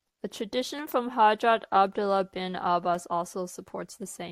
A tradition from Hadrat 'Abdullah bin 'Abbas also supports the same